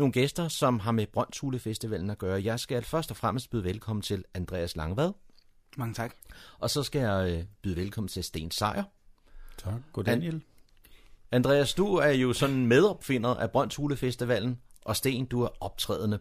Nogle gæster, som har med Brøndshule Festivalen at gøre. Jeg skal først og fremmest byde velkommen til Andreas Langvad. Mange tak. Og så skal jeg øh, byde velkommen til Sten Sejer. Tak. God Daniel. Andreas, du er jo sådan medopfinder af Brøndshule Festivalen, og Sten, du er optrædende